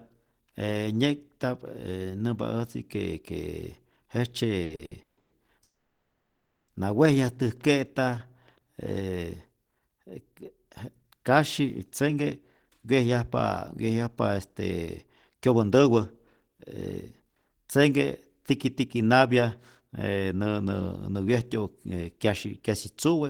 e nye'kta'p ee nämpa äjtzi que que jejtzye na wejyajtäjke'ta e e je' kasyi, tzenhke wyejyajpa, wyejyajpa este kyopäntäwä, e tzenhke tikitiki napya e nä nä wyejtyo'u'k kyasyi kyasi tzu'we'